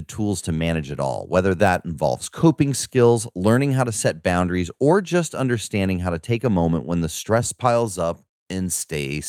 tools to manage it all, whether that involves coping skills, learning how to set boundaries, or just understanding how to take a moment when the stress piles up and stay